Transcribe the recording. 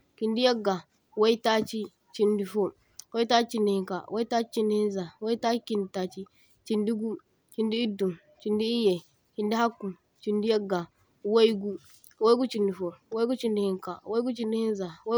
chindi yagga, wai tachi, chindi fo, wai tachi chindi hinka, wai tachi chindi hinza, wai tachi chindi tachi, chindi gu, chindi iddu, chindi iyye, chindi hakku, chindi yagga, waigu, waigu chindi fo, waigu chindi hinka, waigu chindi hinza, waigu